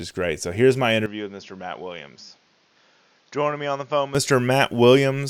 just great. So here's my interview with Mr. Matt Williams. Joining me on the phone, Mr. Matt Williams,